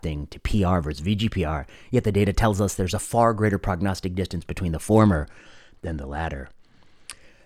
to PR versus VGPR, yet the data tells us there's a far greater prognostic distance between the former than the latter.